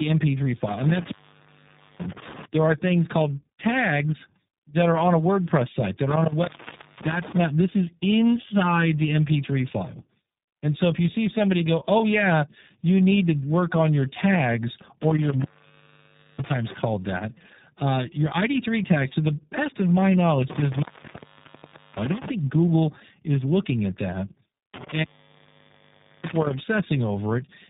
MP3 file. There are things called tags that are on a WordPress site, that not, this is inside the MP3 file. And so if you see somebody go, oh, yeah, you need to work on your tags called that. Uh, your ID3 tags, to the best of my knowledge, think Google is looking at that. obsessing over it.